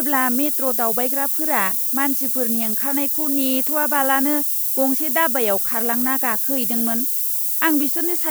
जेब्ला मेट्र' दावबायग्राफोरा मानसिफोरनि ओंखारनायखौ नेथ'आबालानो गंसे दाब्बायाव खारलांना गाखोहैदोंमोन, आं बिसोरनि